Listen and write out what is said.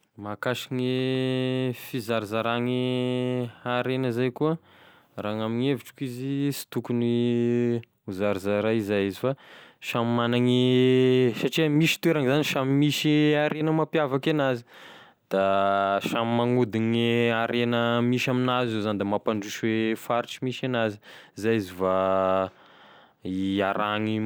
Ahakasike gne fizarazane harena zay koa, raha gn'amign'evitrako izy sy tokony hozarizaray zay izy fa samy magnany e satria misy toerany zany samy misy harena mampiavaky anazy da samy magnodigny gne harena misy aminazy eo zany da mampandroso e faritry misy anazy izy va iarahany